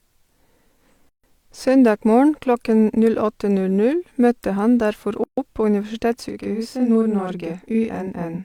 Søndag morgen klokken 08:00 møtte han derfor opp på Universitetssykehuset Nord-Norge (UNN).